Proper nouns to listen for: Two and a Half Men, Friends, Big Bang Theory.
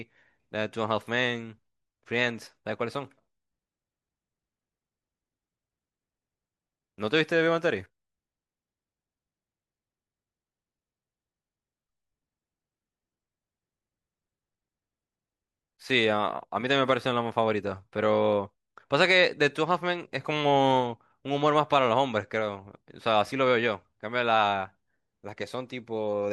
la de Two and a Half Men, Friends, ¿sabes cuáles son? ¿No te viste de Big Bang Theory? Sí, a, a mí también me parecen las más favoritas, pero pasa que The Two Half Men es como un humor más para los hombres, creo. O sea, así lo veo yo. En cambio, la- las que son tipo